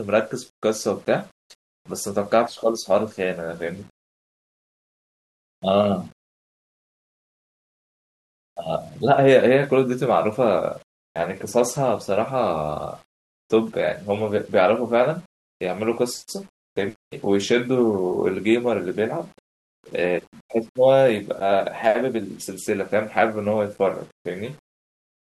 مركز في القصه وبتاع بس ما توقعتش خالص حوار الخيانه ده فاهمني آه. آه. لا هي هي كول اوف ديوتي معروفة يعني قصصها بصراحة توب يعني هما بي- بيعرفوا فعلا يعملوا قصة فاهمني؟ ويشدوا الجيمر اللي بيلعب آه، بحيث إن هو يبقى حابب السلسلة فاهم حابب إن هو يتفرج فاهمني؟